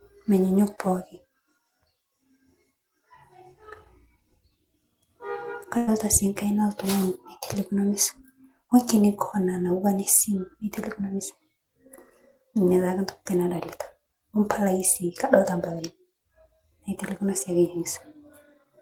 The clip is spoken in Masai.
menyanyuk pookin kadolta sii enkaina oltung'ani naiteleikino emisa inye taake entoki nadolita ompalai sii adolta mpalai naitelekino sii ake emisa.